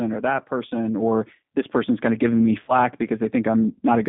or that person, or this person's kind of giving me flack because they think I'm not a